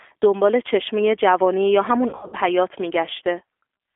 دنبال چشمه جوانی یا همون آب حیات میگشته.